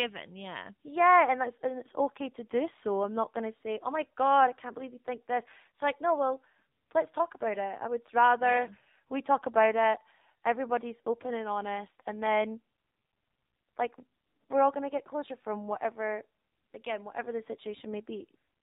given. Yeah. Yeah, and that's and it's okay to do so. I'm not going to say, "Oh my god, I can't believe you think this." It's like, "No, well, let's talk about it." I would rather yeah. we talk about it. Everybody's open and honest and then like we're all going to get closure from whatever again, whatever the situation may be.